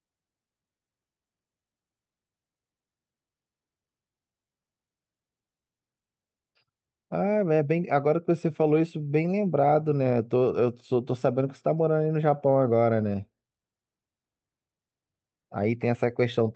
Ah, é bem, agora que você falou isso, bem lembrado, né? Eu Tô, eu sou- tô sabendo que você tá morando aí no Japão agora, né? Aí tem essa questão